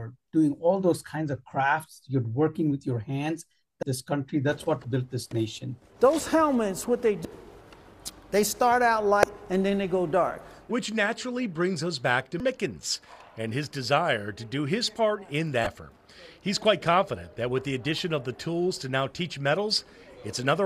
doing all those kinds of crafts, you're working with your hands. this country, that's what built this nation. Those helmets, what they they start out light and then they go dark. Which naturally brings us back to Mickens and his desire to do his part in that effort. He's quite confident that with the addition of the tools to now teach metals, it's another